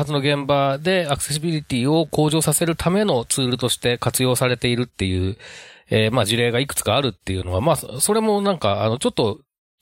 発の現場でアクセシビリティを向上させるためのツールとして活用されているっていう、えー、まあ、事例がいくつかあるっていうのは、まあ、それもなんか、あの、ちょっと